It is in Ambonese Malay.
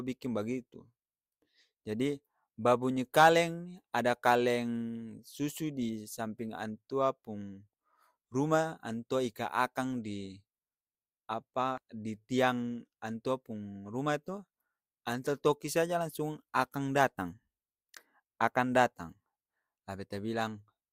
biking bagitu. Jadi babunyi kaleng ada kaleng susu di samping antua pung rumah, antua ika akang di apa, di tiang antua pung rumah itu, antua toki saja langsung akang datang. Lah beta bilang,